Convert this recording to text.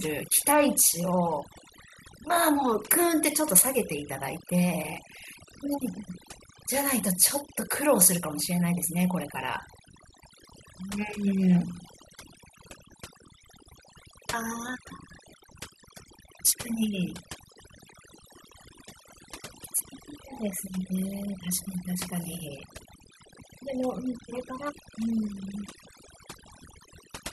る期待値を、まあもう、グーンってちょっと下げていただいて、じゃないとちょっと苦労するかもしれないですね、これから。うん。ああ、確かに。そうですね。確かに、確かに。でも、うん、これから、うん、